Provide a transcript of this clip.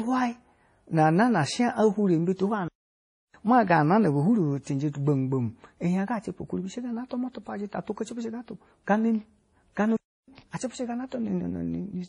hwayi nana shi a hweribe ma gana nana bu huri bu cenji gbagba. Mi ehien ga jipe ghi gana ata gana mi gana ajipe gana ata nu, nu̱ nu̱ nu̱